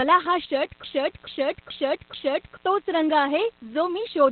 मला हा शर्ट तोच रंग आहे जो मी शोधत